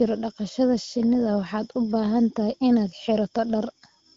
jiro dhaqashada shinnida waxaad u baahan tahay inaad xirato dhar